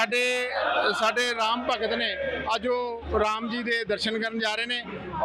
ਸਾਡੇ ਸਾਡੇ ਰਾਮ ਭਗਤ ਨੇ ਅੱਜ ਉਹ ਰਾਮ ਜੀ ਦੇ ਦਰਸ਼ਨ ਕਰਨ ਜਾ ਰਹੇ ਨੇ